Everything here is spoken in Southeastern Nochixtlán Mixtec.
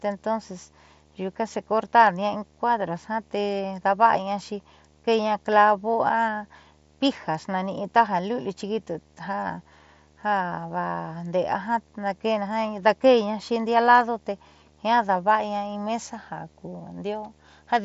te entonces nyuuka xecortarña en cuadros jiaa te da'ava'añaaxi daake'ena clavo a pijas nani in taja luliu chiquita ja vaande'ea ja daake'eñaxi ndiaá ladu tee jiaa daava'aña in mesa ja ku ja